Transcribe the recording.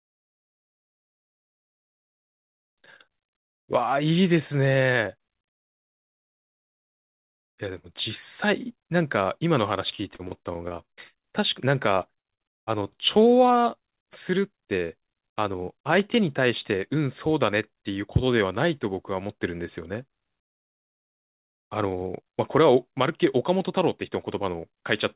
わあ、いいですね。いやでも実際、なんか今の話聞いて思ったのが、確かなんか、あの、調和するって、あの、相手に対して、うん、そうだねっていうことではないと僕は思ってるんですよね。あの、まあ、これはおまるっきり岡本太郎って人の言葉の書いちゃっ